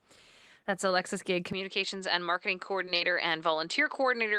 That's Alexis Gigg, Communications and Marketing Coordinator and Volunteer Coordinator and